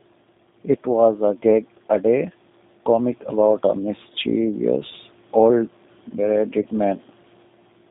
It was a gag-a-day comic about a mischievous old bearded man.